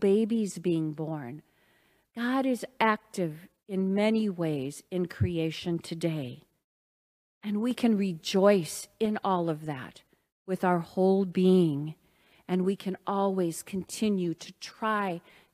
babies being born. God is active in many ways in creation today. And we can rejoice in all of that with our whole being. And we can always continue to try